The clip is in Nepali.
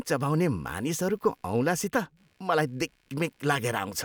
चबाउने मानिसहरूको औँलासित मलाई दिगमिग लागेर आउँछ।